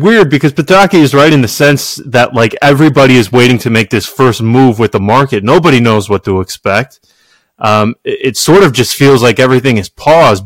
weird because pataki is right in the sense that like everybody is waiting to make this first move with the market nobody knows what to expect um it, it sort of just feels like everything is paused